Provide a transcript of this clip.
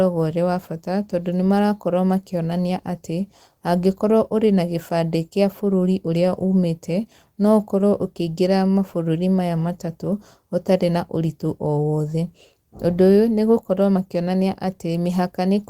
ũrĩ wa bata, tondũ nĩ marakorwo makĩonania atĩ, angĩkorwo ũrĩ na gĩbandĩ gĩa bũrũri ũrĩa umĩte, no ũkorwo ũkĩingĩra mabũrũri maya matatũ, ũtarĩ na ũritũ o wothe, ũndũ ũyũ nĩ gũkorwo makĩonania atĩ mĩhaka nĩ